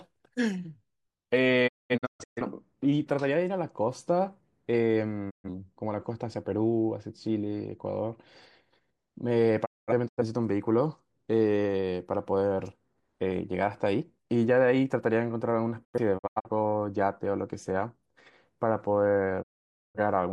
Eh, no sé, tra- y trataría de ir a la costa, em, como a la costa hacia Perú, hacia Chile, Ecuador. Me- para eso obviamente necesito un vehículo eh, para poder eh, llegar hasta ahí. Y ya de ahí trataría de encontrar alguna especie de barco, yate o lo que sea para poder llegar a